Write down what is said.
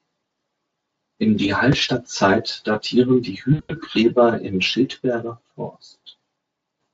In die Hallstattzeit datieren die Hügelgräber im Schiltberger Forst.